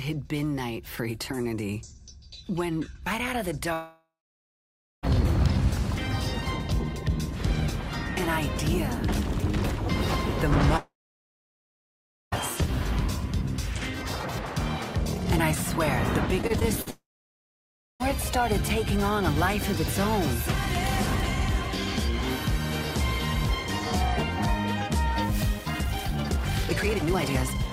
had been night for eternity. When, right out of the an idea, the mother ideas. And I swear, the bigger this thing it started taking on a life of its own. It created new ideas.